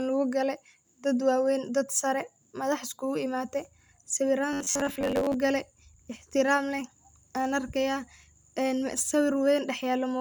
lugu gale, dad waweyn, dad sare, madax iskugu imaate sawiran sharaf leh lugu gale ixtiram leh an arkaya en sawir weyn dhax yalo